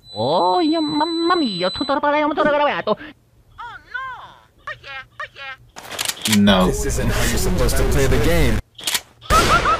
Oh, yeah, mamma mia, tutto tutto grabato. Oh no! Oh yeah, oh yeah. No. This isn't how you're supposed to play the game.